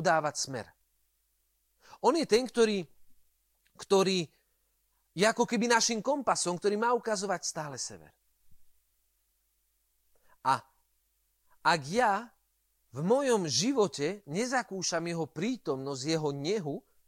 udávať smer. On je ten, ktorý ktorý je ako keby našim kompasom, ktorý má ukazovať stále sever. A ak ja v mojom živote nezakúšam jeho prítomnosť, jeho nehu,